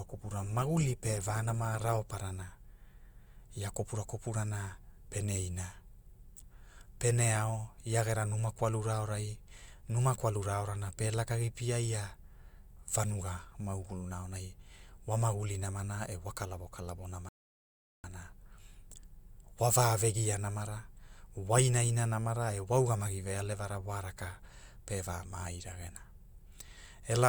kopura maguli pe vanama raoparana, ia kopura kopurana, pene ina, pene ao ia gera numa kwalura aorai numa kwalurana aonana pe lakagi piapia, vanuga mauguluna aonai, wa maguli namana e wa kalawo kalawo namana,. wa va vagia namara wa inaina namara e wa ugamagi vealevara wa raka, pe va maai ragena, e